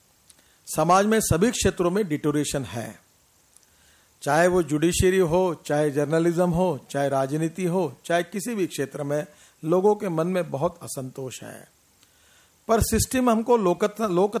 समाज में सभी क्षेत्रों में डिटोरेशन है चाहे वो जुडिशरी हो चाहे जर्नलिज्म हो चाहे राजनीति हो चाहे किसी भी क्षेत्र में लोगों के मन में बहुत असंतोष है पर सिस्टम हमको लोकतंत्र